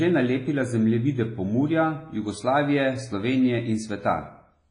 že nalepila zemljevide Pomurja, Jugoslavije, Slovenije in sveta.